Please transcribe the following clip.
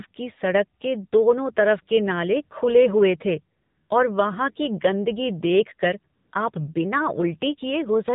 की सड़क के दोनों तरफ के नाले खुले हुए थे और वहाँ की गंदगी देख कर आप बिना उलटी किए गुज़र